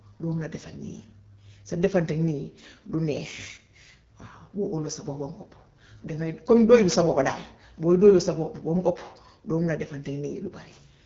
doo mun a defak nit ñi. Sa defanteek nit ñi du neex, waaw. Boo óoloo sa boppa bam opp defay comme doylu sa boppa daal. Boo doylu sa boppa bam opp doo mun a defenteek nit ñi lu bare.